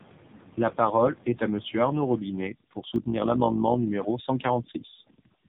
La parole est à Monsieur Arnaud Robinet, pour soutenir l’amendement numéro cent quarante-six.